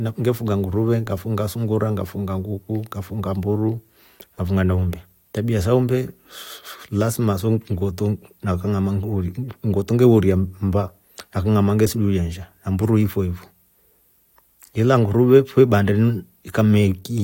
ngurure. ngafunga sungura, ngafunga nguku, ngafunga mburu. ngafunga na umbe. tabia sa umbe lasma so ngoto nafong'ama ngiuulie. ngoto nge uuria mba alaf ng'amaa ngesidulia nsha na mburuu ifo ifo ila nguruve fo bandeni ikamekiiyafo